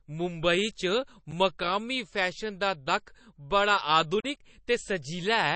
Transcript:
मुंबई च मकामी फैशन दा दक्ख बड़ा आधुनिक ते सजीला